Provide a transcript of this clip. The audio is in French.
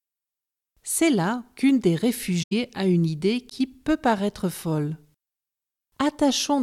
C'est là qu'une des réfugiées a une idée qui peut paraître folle. Attachons